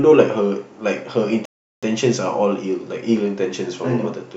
though like her like her intentions are all ill like ill intentions from